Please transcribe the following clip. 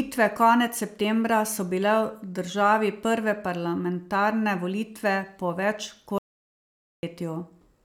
Volitve konec septembra so bile v državi prve parlamentarne volitve po več desetletju.